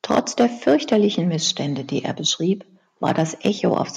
Trotz der fürchterlichen Missstände, die er beschrieb, war das Echo auf